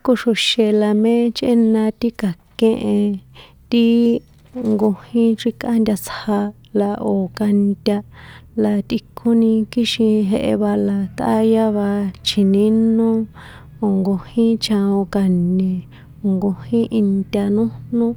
koxroxe la mé chꞌéna ti ka̱ké e ti nkojín chríkꞌá ntatsja la o kanta la tꞌikoni kixin jehe va la tꞌáya va chji̱níno o̱ nkojín chaon ka̱ñe̱ o̱ nkojín inta nójnó